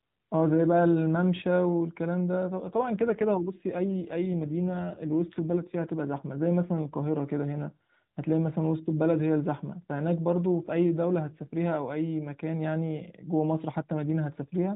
اه زي بقى الممشى والكلام ده ط- طبعا كده كده هو بصي اي اي مدينه الوسط البلد فيها هتبقى زحمه زي مثلا القاهره كده هنا هتلاقي مثلا وسط البلد هي الزحمه فهناك برضو في اي دوله هتسافريها او اي مكان يعني جوه مصر حتى مدينه هتسافريها